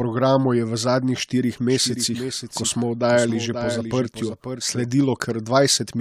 programu je v zadnjih štirih mesecih, ko smo oddajali že po zaprtju, sledilo kar dvajset